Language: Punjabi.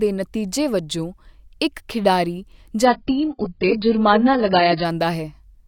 ਦੇ ਨਤੀਜੇ ਵਜੋਂ ਇੱਕ ਖਿਡਾਰੀ ਜਾਂ ਟੀਮ ਉੱਤੇ ਜੁਰਮਾਨਾ ਲਗਾਇਆ ਜਾਂਦਾ ਹੈ।